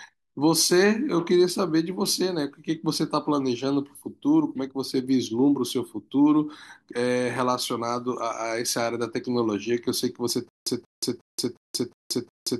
Você, eu queria saber de você, né? O que que você está planejando para o futuro? Como é que você vislumbra o seu futuro eh, relacionado a, a essa área da tecnologia, que eu sei que você migração.